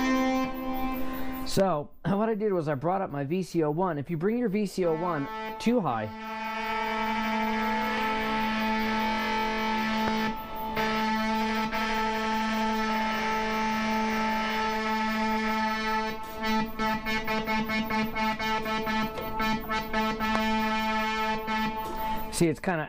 So what I did was I brought up my VCO1. If you bring your VCO1 too high, See, it's kind of